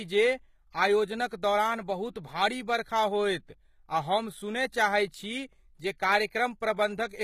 जे आयोजनक दौरान बहुत भारी बरखा होयत आ हम सुनय चाहैत छी जे कार्यक्रम प्रबंधक